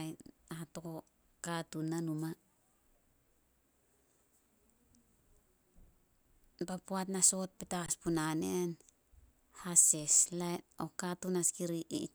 lain to katuun na numa. Ba poat na soot petas puna nen, hases o katuun as kiri